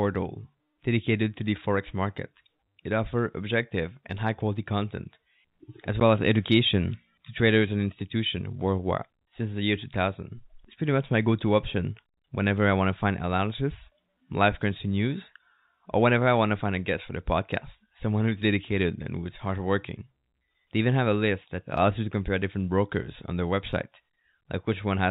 portal dedicated to the forex market it offers objective and high quality content as well as education to traders and institutions worldwide since the year 2000. It's pretty much my go to option whenever I want to find analysis, live currency news, or whenever I want to find a guest for the podcast, someone who's dedicated and who's hardworking. They even have a list that allows you to compare different brokers on their website, like which one has